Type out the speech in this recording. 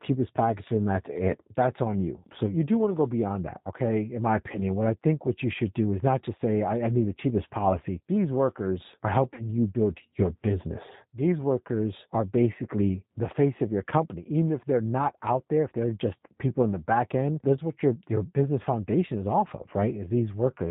cheapest package and that's it. That's on you. So you do want to go beyond that. Okay. In my opinion, what I think what you should do is not just say, I, I need the cheapest policy. These workers are helping you build your business. These workers are basically the face of your company. Even if they're not out there, if they're just people in the back end, that's what your, your business foundation is off of of, right? Is these workers.